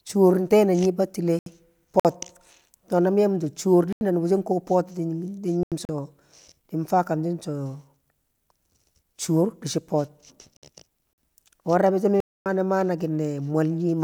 chuwor ntee na nyi battile pot ta na min ye miso chuwor du nubu she din nyim so di shi pot wal rabe she mi wani maa nakin ne mwal nyi